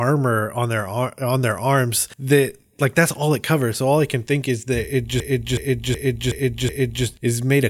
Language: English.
armor on their ar- on their arms that like that's all it covers. So all I can think is that it just is made